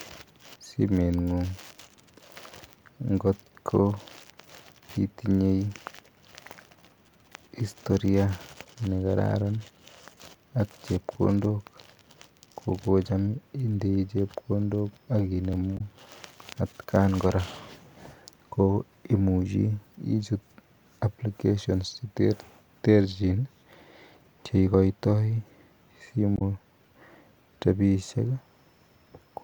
simenyun'g. Ngot ko itinye historia nekararan ak chepkondok ko kocham indei chepkondok ak inemu atkan kora. Ko imuchi ichut applicatiins che terterchin che ikoitoi rapishek